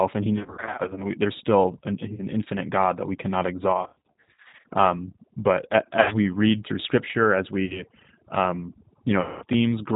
and he never has. I mean, we, there's still an, he's an infinite God that we cannot exhaust. Um, but a, as we read through Scripture, as we um, you know, themes